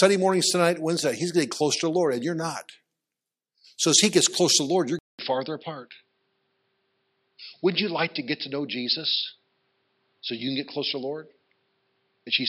Sunday mornings tonight, Wednesday. He's getting close to the Lord, and you're not. So as he gets close to the Lord, you're getting farther apart. Would you like to get to know Jesus so you can get closer to the Lord? And she